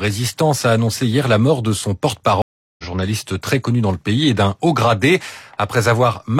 Résistance résistance a annoncé hier la mort de son porte-parole, journaliste très connu dans le pays et d'un haut gradé. Après avoir